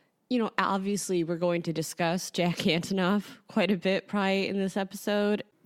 you know, obviously we're going to discuss Jack Antonoff quite a bit probably in this episode.